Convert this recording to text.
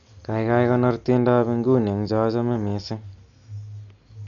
Kaikai konor tiendoab nguni eng chochame mising'